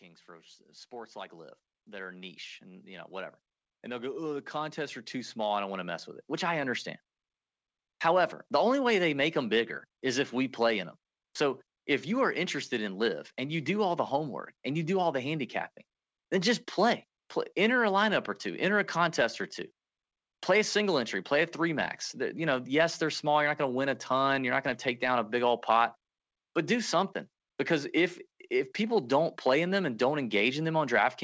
for sports like LIV that are niche and you know whatever, and they'll go, "Oh, the contests are too small. I don't want to mess with it," which I understand. However, the only way they make them bigger is if we play in them. So if you are interested in LIV and you do all the homework and you do all the handicapping, then just play enter a lineup or two, enter a contest or two, play a single entry, play a three max. You know, yes, they're small. You're not going to win a ton. You're not going to take down a big old pot, but do something because if if people don't play in them and don't engage in them on DraftKings,